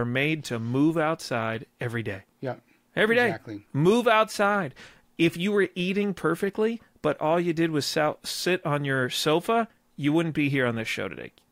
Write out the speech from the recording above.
are made to move outside every day. Yeah. Every day. Exactly. Move outside. If you were eating perfectly, but all you did was sal- sit on your sofa, you wouldn't be here on this show today.